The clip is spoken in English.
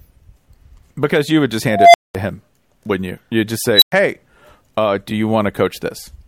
Because you would just to him, wouldn't you? You'd just say, Hey, uh, do you want to coach this?